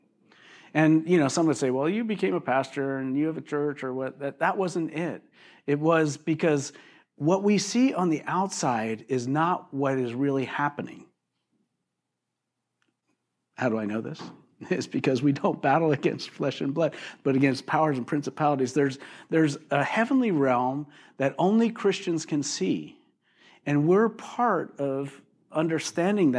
And you know, some would say, "Well, you became a pastor and you have a church or what?" That that wasn't it. It was because what we see on the outside is not what is really happening. How do I know this? is because we don't battle against flesh and blood, but against powers and principalities. There's, there's a heavenly realm that only Christians can see. And we're part of understanding